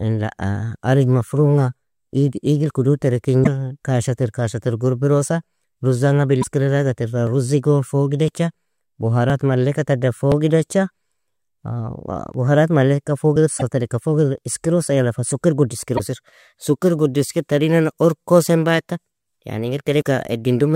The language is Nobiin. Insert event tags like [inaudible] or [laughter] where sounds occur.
in la arij mafrumga igil kudud terek ingir kashatir kashatir gurbirosa, ruzzanga bil iskira daga tir, ruzzi gon fog idecha, buharat malleka tadan fog idecha, [hesitation] buharat malleka fog idirr salasa terika fog idirr iskirosa, yala fa sukuir gudd iskirosir. Sukir gudd iskir tarinan orkosen bata, yani ingir kedeka edin